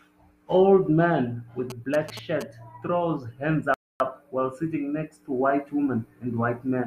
Old man with black shirt throws hands up while sitting next to white woman and white man.